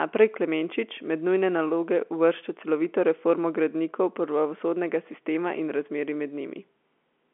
Naprej Klemenčič med nujne naloge uvršča celovito reformo gradnikov pravosodnega sistema in razmerij med njimi.